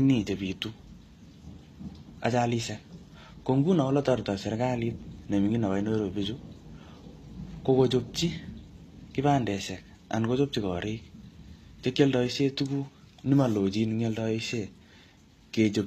nini che bitu, ajalishek. Ko nguno ole toretitoi serikalit ne ming'in nebo Nairobi bichu, ko kochopchi kibandeshek anan kochopchi korik che kialdaishe tuguk ne malochin eng yaldoishe. Kechopchi